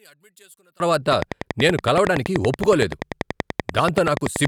admit చేసుకున్నతర్వాత నేను కలవడానికి ఒప్పుకోలేదు, దాంతో నాకు